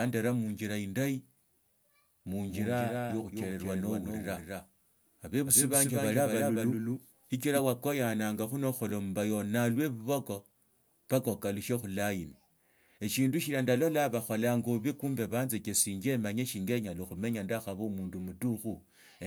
mandara munjila indahi munjera yo khucherwa nohurivaa ababusi banji bali ababulu sichira wako yangakhhu nikhola mmbayo nnalwa biboko mbaka okalushe khulaini eshindu shia ndololanga bakholanga bubi kumbe banjekesinja emanye shinga enyala khumanya ndakhaba mundu mutuku